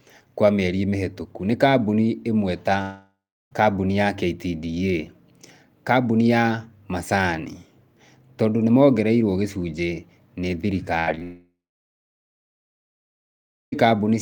kwa mĩeri mĩhĩtũku nĩ kambuni ĩmwe ta kambuni ya KTDA, kambuni ya macani. Tondũ nĩ moongereirwo gĩcunjĩ nĩ thirikari kambuni